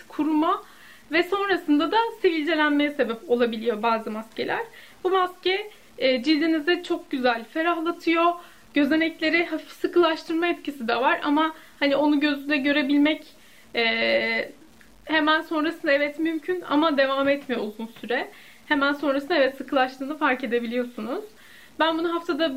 kuruma ve sonrasında da sivilcelenmeye sebep olabiliyor bazı maskeler. Bu maske e, cildinizi çok güzel ferahlatıyor Gözenekleri hafif sıkılaştırma etkisi de var ama hani onu gözle görebilmek e, hemen sonrasında evet mümkün ama devam etmiyor uzun süre. Hemen sonrasında evet sıkılaştığını fark edebiliyorsunuz. Ben bunu haftada